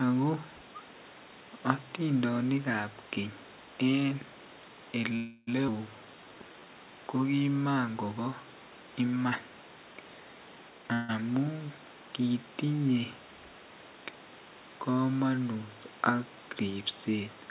akoo etindonikab keny en eleo kokimongobo iman, amun kitinye kamonut ak ripsetab